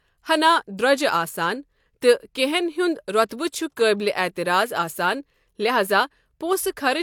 ہَنا درٛۄجہِ آسان تہٕ کینٛہَن ہُند روطبہٕ چھُ قٲبلِ اعتراض آسان لہذا پونسہٕ خرچ